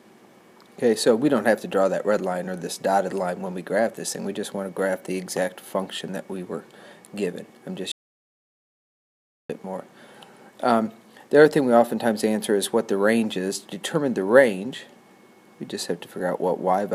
Okay, so we don't have to draw that red line or this dotted line when we graph this thing. We just want to graph the exact function that we were given. I'm just bit more. Um, the other thing we oftentimes answer is what the range is. To determine the range, we just have to figure out what y